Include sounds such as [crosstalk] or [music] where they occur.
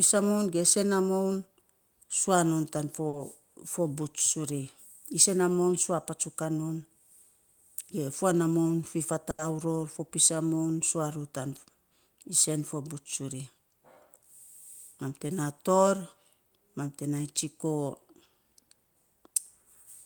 a moun ge sen a moun sua non tan fo fo buts tsuri. Isen a moun sua patsukan nom, ge fuan a moun fifatau ror fopis a moun sua ror tan isen fo buts tsuri. [noise] mam te naa tor, mam te nai tsiko [unintelligible]